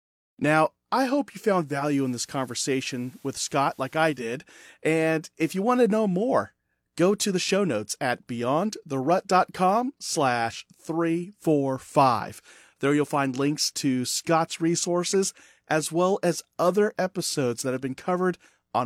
Now, I hope you found value in this conversation with Scott like I did, and if you want to know more, go to the show notes at beyondtherut.com slash 345. There you'll find links to Scott's resources as well as other episodes that have been covered on